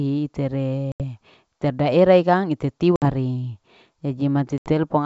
hihi. itere terdaera kang ite tiwari jadi mati telpon